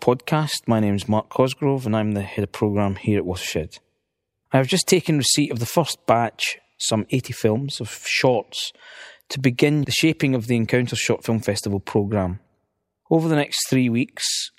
podcast. My name is Mark Cosgrove and I'm the head of programme here at Watershed. I have just taken receipt of the first batch, some 80 films of shorts, to begin the shaping of the Encounter Short Film Festival programme. Over the next three weeks,